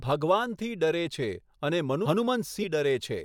ભગવાનથી ડરે છે, અને મનુષ્યો હનુમંત સિંહથી ડરે છે.